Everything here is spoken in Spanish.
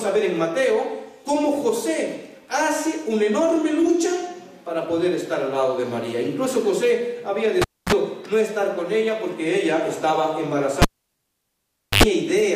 a ver en Mateo cómo José hace una enorme lucha para poder estar al lado de María. Incluso José había decidido no estar con ella porque ella estaba embarazada idea,